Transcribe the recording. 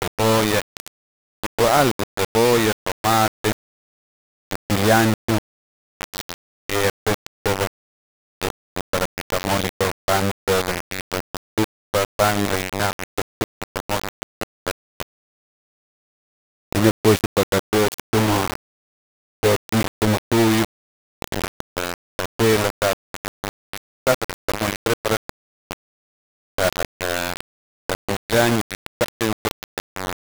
cebolla y pues algu cebolla tomate y chilangchu y ellab tsocuj togay este para que camo am moli poy togay oy licuatsocsucpa pay oj gamo oy coljucupa ca moli tsocupa gocpogsucpa ca cushi tumo tsogujjo tumo suyu o gamojuscupa casuela capo oy caja ca cumpleaños cab pi tong coso tec